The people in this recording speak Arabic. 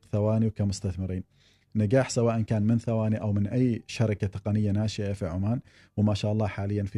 ثواني وكمستثمرين. نجاح سواء كان من ثواني او من اي شركه تقنيه ناشئه في عمان وما شاء الله حاليا في